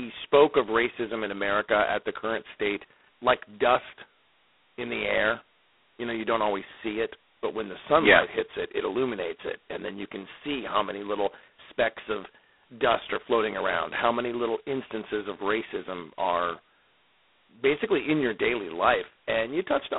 spoke of racism in America at the current state like dust in the air. You know, you don't always see it but when the sunlight yeah. hits it, it illuminates it, and then you can see how many little specks of dust are floating around, how many little instances of racism are basically in your daily life. And you touched on